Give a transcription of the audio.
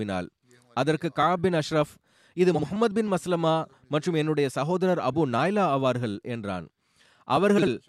வினவினாள் அதற்கு காபின் அஷ்ரஃப் இது முகமது பின் மஸ்லமா மற்றும் என்னுடைய சகோதரர் அபு நாய்லா ஆவார்கள் என்றான் அவர்கள்